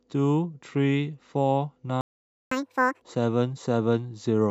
two three four nine four seven seven zero